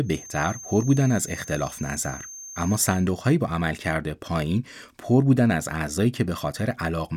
بهتر پر بودن از اختلاف نظر. اما صندوقهایی با عمل کرده پایین پر بودن از اعضایی که به خاطر علاقمند